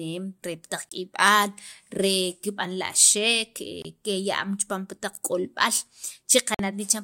re pi taq k'iyb'al re kib'anla'xek e ya'm chipaan pi taq k'olb'al che qana't ne chiran